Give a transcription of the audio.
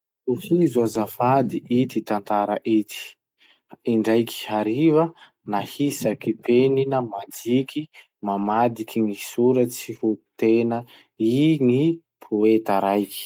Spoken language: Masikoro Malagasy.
Tohizo azafady ity tantara ity: Indraiky hariva, nahisaky penina majiky mamadiky gny soratsy ho tena ii gny poeta raiky.